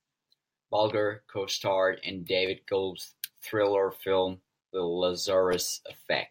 Bolger co-starred in David Gelb's thriller film "The Lazarus Effect".